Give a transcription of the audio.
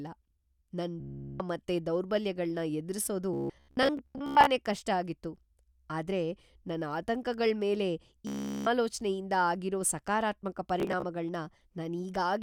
ನನ್ ಮತ್ತೆ ದೌರ್ಬಲ್ಯಗಳ್ನ ಎದ್ರಿಸೋದು‌ ನಂಗ್ ತುಂಬಾನೇ ಕಷ್ಟ ಆಗಿತ್ತು.. ಆದ್ರೆ ನನ್ ಆತಂಕಗಳ್ ಮೇಲೆ ಸಮಾಲೋಚ್ನೆಯಿಂದ ಆಗಿರೋ ಸಕಾರಾತ್ಮಕ ಪರಿಣಾಮಗಳ್ನ ನಾನ್ ಈಗಾಗ್ಲೇ